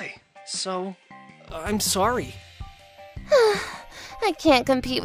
so uh, I'm sorry. I can't compete